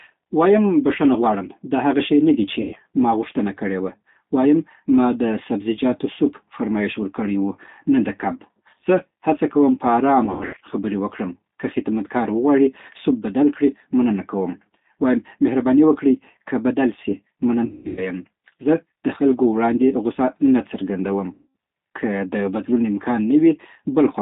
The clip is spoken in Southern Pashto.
وایم: بښنه غواړم، دا هغه شی نه دی چې ما غوښتنه کړې وه. وایم: ما د سبزیجاتو سوپ فرمایش ورکړی و، نه د کب. زه هڅه کوم په ارام غږ خبرې وکړم. که خدمتګار وغواړي، سوپ بدل کړي، مننه کوم. وایم: مهرباني وکړئ، که بدل سي، منندوی به یم. زه د خلکو وړاندې غوسه نه څرګندوم. که د بدلون امکان نه وي، بل